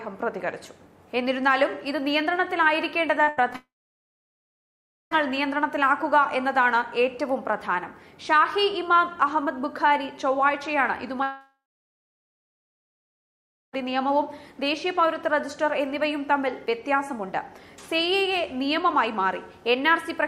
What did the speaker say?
പ്രതികരിച്ചു എന്നിരുന്നാലും ഇത് നിയന്ത്രണത്തിലായിരിക്കേണ്ടത് പ്രധാനമാണ് നിയന്ത്രണത്തിലാക്കുക എന്നതാണ് ഏറ്റവും പ്രധാനം ഷാഹി ഇമാം അഹമ്മദ് ബുഖാരി ചൊവ്വാഴ്ചയാണ് ഇതുമായി നിയമവും ദേശീയ പൗരത്വ രജിസ്റ്റർ എന്നിവയും തമ്മിൽ വ്യത്യാസമുണ്ട് സി എ നിയമമായി മാറി എൻ ആർ സി